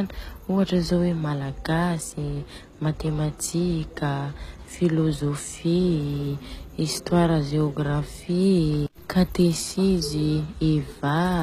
ohatra zô hoe malagasy, mathématique a, philosophie ii, histoire géographie ii, katesizy, EVA